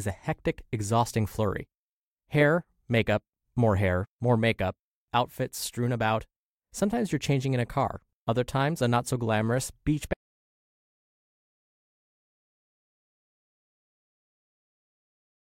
is a hectic, exhausting flurry. Hair, makeup, more hair, more makeup, outfits strewn about. Sometimes you're changing in a car, other times a not so glamorous beach